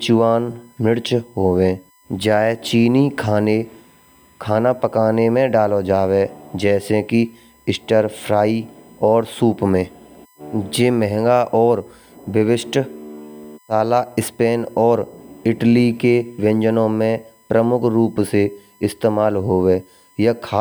सिचुवान मिर्च होवे। जाय चीनी खाने पकाने में डालो जावे। जैसे कि स्टार फ्राई और सूपन में। जे महंगो और विशिष्ट वाला स्पेन और इटली के व्यंजनों में प्रमुख रूप से इस्तमाल होवे। यह खास